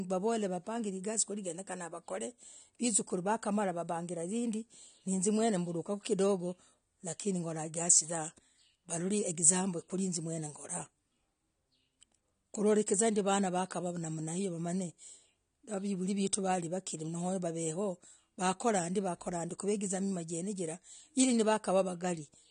wabagil igasii genyekana. wakore, visukuruu, wakamalah. wabangegilah. higii. na hiz mwene dukaku. kidogo, lakini walore igasii neee. yangolah, kudukiza ndio vaanah. namahiyo, wamanyane vavivulii. vyetu. waveyoo. wakorah ndiii was warandii kwegizaa. mimaah. mimaah, jinejira. hili. nakavaa, vakalii.